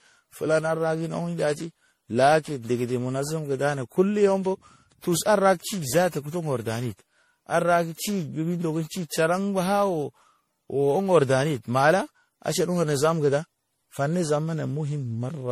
Fula na ra ge ɔɲ ndazi. Lakib ndigi ndigi mona zem ke dane kulu ɲombo, tus ar raki zaata ke tuŋgɔr dani. A ra ge tʃi bimi ndogo tʃaraŋ ɓo ha o. O ɔŋgɔr danid mala, aʃan one zam ge da fane zam mene muyim